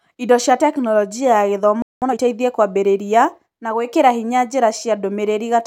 Indo cia Tekinoronjĩ ya Gĩthomo no ĩteithĩke kũambirĩria na gũĩkĩra hinya njĩra cia ndũmĩrĩri